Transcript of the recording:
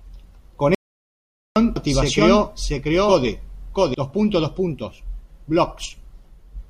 Con motivación se creó Code::Blocks.